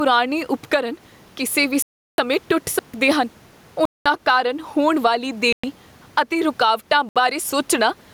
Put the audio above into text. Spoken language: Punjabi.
ਪੁਰਾਣੇ ਉਪਕਰਨ ਕਿਸੇ ਵੀ ਸਮੇਂ ਟੁੱਟ ਸਕਦੇ ਹਨ। ਉਨ੍ਹਾਂ ਕਾਰਨ ਹੋਣ ਵਾਲੀ ਦੇਰੀ ਅਤੇ ਰੁਕਾਵਟਾਂ ਬਾਰੇ ਸੋਚਣਾ